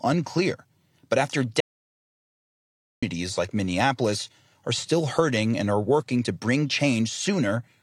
unclear. But after decades communities like Minneapolis are still hurting and are working to bring change sooner